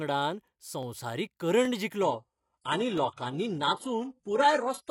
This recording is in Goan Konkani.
पंगडान संवसारीक करंड जिखलो आनी लोकांनी नाचून पुराय रस्तो